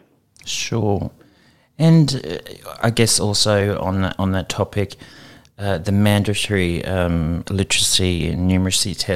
Sure. And uh, I guess also on that, on that topic, uh, the mandatory um, literacy and numeracy tests